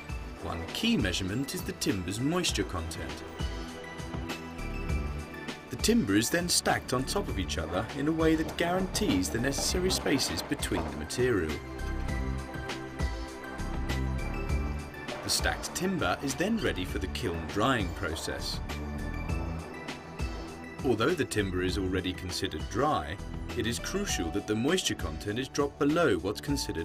One key measurement is the timber's moisture content. The timber is then stacked on top of each other in a way that guarantees the necessary spaces between the material. The stacked timber is then ready for the kiln drying process. Although the timber is already considered dry, it is crucial that the moisture content is dropped below what's considered